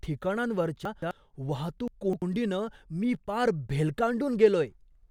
ठिकाणांवरच्या वाहतूक कोंडीनं मी पार भेलकांडून गेलोय!